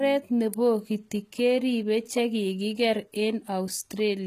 nepokiti keribe chekikiker eng Australia.